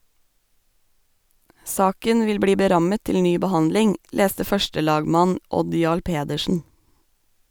Saken vil bli berammet til ny behandling, leste førstelagmann Odd Jarl Pedersen.